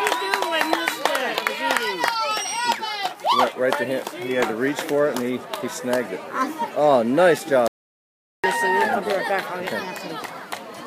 Right, right to him. He had to reach for it and he, he snagged it. Oh, nice job,